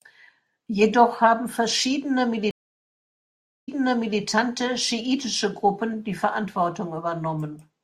Jedoch haben verschiedene militante schiitische Gruppen die Verantwortung übernommen.